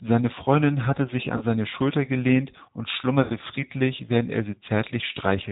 Seine Freundin hatte sich an seine Schulter gelehnt und schlummerte friedlich, während er sie zärtlich streichelte.